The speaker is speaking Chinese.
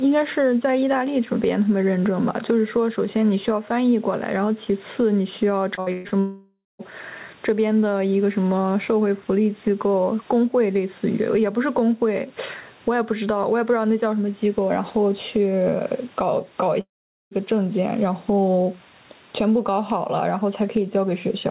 应该是在意大利这边他们认证吧，就是说，首先你需要翻译过来，然后其次你需要找一个什么这边的一个什么社会福利机构、工会，类似于也不是工会，我也不知道，我也不知道那叫什么机构，然后去搞搞一个证件，然后全部搞好了，然后才可以交给学校。